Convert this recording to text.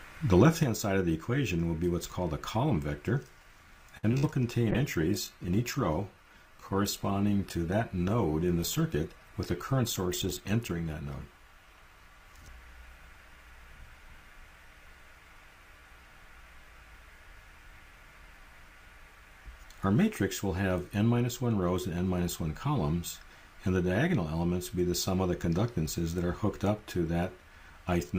The left-hand side of the equation will be what's called a column vector, and it'll contain entries in each row corresponding to that node in the circuit with the current sources entering that node. Our matrix will have n minus 1 rows and n minus 1 columns, and the diagonal elements will be the sum of the conductances that are hooked up to that ith node. In